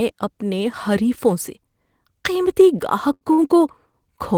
اپنے حریفوں سے قیمتی گاہکوں کو